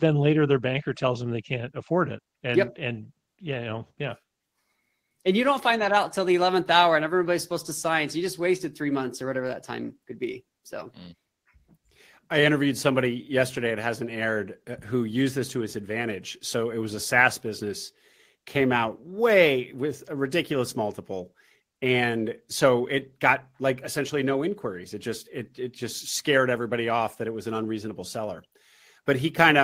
then later their banker tells them they can't afford it. And, yep. and you know, yeah. And you don't find that out till the 11th hour and everybody's supposed to sign. So you just wasted three months or whatever that time could be. So. Mm. I interviewed somebody yesterday, it hasn't aired, uh, who used this to his advantage. So it was a SaaS business came out way with a ridiculous multiple and so it got like essentially no inquiries it just it, it just scared everybody off that it was an unreasonable seller but he kind